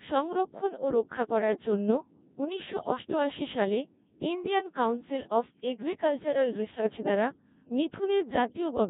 সংরক্ষণ ও রক্ষা করার জন্য, ঊনিশশো অষ্টআশি সালে Indian Council of Agricultural Research দ্বারা মিথুনের জাতীয়